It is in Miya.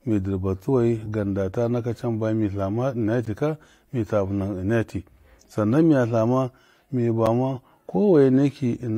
mi dɨrba tsuwai gan ndata naka cam bami tlama ɨnati kami ta vɨnahɨ ɨna tii sannan niya tlama mi bama kɔweneki ɨna